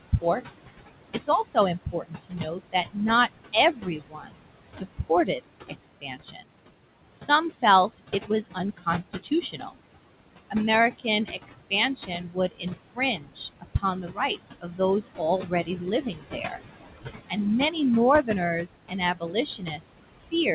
ports, it's also important to note that not everyone supported expansion. Some felt it was unconstitutional. American expansion would infringe upon the rights of those already living there. And many Northerners and abolitionists feared